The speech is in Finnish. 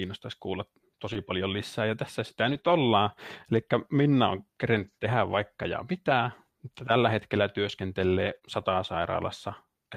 kiinnostaisi kuulla tosi paljon lisää, ja tässä sitä nyt ollaan. Eli Minna on kerennyt tehdä vaikka ja mitä, mutta tällä hetkellä työskentelee sataa sairaalassa